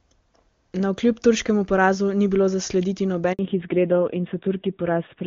Navkljub turškemu porazu ni bilo zaslediti nobenih izgredov in so Turki poraz